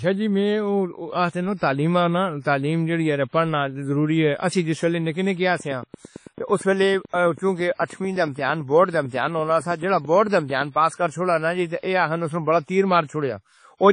اچھا جی میں اور آپ نے تو تعلیم والی تعلیم ضروری ہے۔ اسی جس ویلے نکل گیا تھا۔ اُس ویلے کیونکہ آٹھویں کے امتحان بورڈ کے امتحان ہونا تھا جو بورڈ کے امتحان پاس کر لینا۔ جو تیرا ہے اُس میں بڑا تیر مار چھوڑ۔ وہ